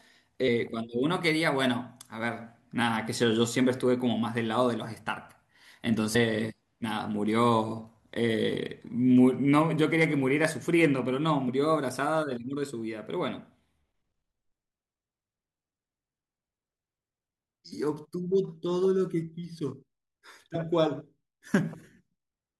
eh, cuando uno quería, bueno, a ver, nada, qué sé yo, yo siempre estuve como más del lado de los Stark. Entonces, nada, murió, eh, mu- no, yo quería que muriera sufriendo, pero no, murió abrazada del amor de su vida, pero bueno. Y obtuvo todo lo que quiso. Tal cual.